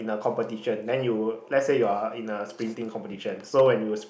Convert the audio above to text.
in a competition then you let's say you're in a sprinting competition so when you